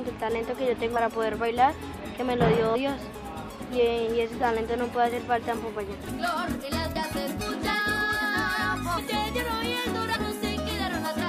el talento que yo tengo para poder bailar, que me lo dio Dios. Y, ese talento no puede hacer falta tampoco las